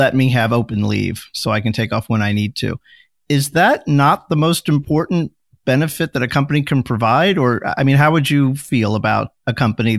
let me have open leave so I can take off when I need to. Is that not the most important benefit that a company can provide or i mean how would you feel about a company